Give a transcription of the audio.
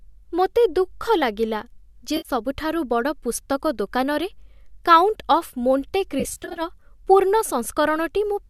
ମୋତେ ଦୁଃଖ ଲାଗିଲା ଯେ ସବୁଠାରୁ ବଡ଼ ପୁସ୍ତକ ଦୋକାନରେ "କାଉଣ୍ଟ୍ ଅଫ୍ ମୋଣ୍ଟେ କ୍ରିଷ୍ଟୋ"ର ପୂର୍ଣ୍ଣ ସଂସ୍କରଣଟି ମୁଁ